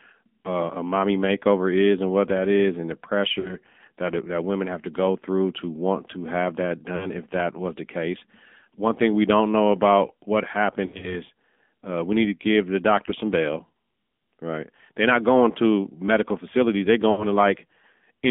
uh, a mommy makeover is and what that is and the pressure that that women have to go through to want to have that done if that was the case. One thing we don't know about what happened is uh, we need to give the doctor some bail, right? They're not going to medical facilities. They're going to like